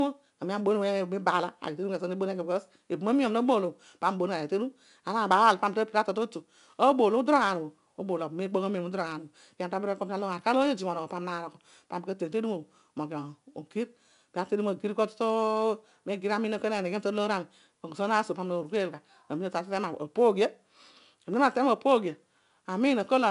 ibani amiim obho ami nabōol ō ami uboughadio aghi tedum. Naabaal paami tapira atol totu abool uduroghaan obhō, arumolo ōoy odimorol paami natein tedum ōbhō, tami na ghi tedum obho atele kua tutu aghazogho naasu paami na rugheel amina tol totu apoghia. Amen ami na tol apoghia amin akol